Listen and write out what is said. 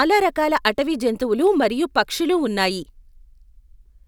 చాలా రకాల అటవీ జంతువులు మరియు పక్షులు ఉన్నాయి.